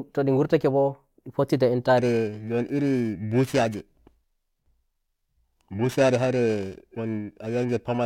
ndi ngurtake mbo ndi pottimdai antare jon irin bushiyajebushiyare haire won ayi ai ngel pamarel